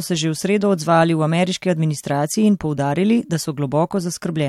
se že v sredo odzvali v ameriški administraciji in poudarili, da so globoko zaskrbljeni.